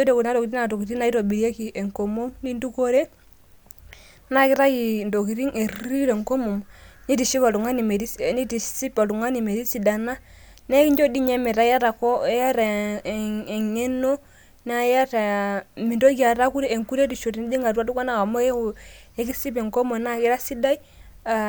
ore kuna tokitin naa naitobirieki enkomom na keiitau eririe tenkomom neitiship oltungani neitisip oltungani metisidana naekincho metaa iyata engeno naiyata, mintoki atum enkuretisho teneining ati iltnganak kumokame keaku ira sidai na kesipa enkomo aa